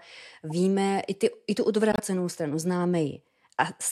víme i, ty, i tu odvrácenou stranu, známe ji. A